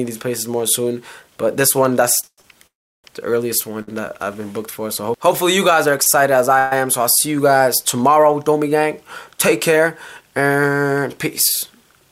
of these places more soon. But this one, that's the earliest one that I've been booked for. So hopefully you guys are excited as I am. So I'll see you guys tomorrow, Domi Gang. Take care and peace.